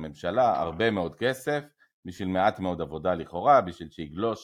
הממשלה הרבה מאוד כסף, בשביל מעט מאוד עבודה לכאורה, בשביל שיגלוש